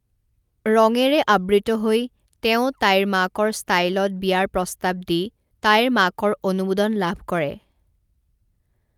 ৰঙেৰে আবৃত হৈ তেওঁ তাইৰ মাকৰ ষ্টাইলত বিয়াৰ প্ৰস্তাৱ দি তাইৰ মাকৰ অনুমোদন লাভ কৰে।